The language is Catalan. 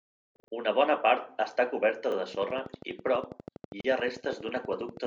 Una bona part està coberta de sorra i prop hi ha restes d'un aqüeducte